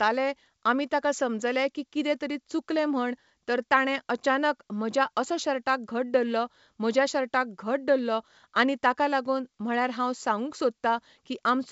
वताले आमी ताका समजले की किदे तरी चूकले म्हण तर तांणें अचानक म्हज्या असो शर्टाक घट धरलो म्हज्या शर्टाक घट धरलो आनी ताका लागून म्हळ्यार हांव सांगूंक सोदता की आमचो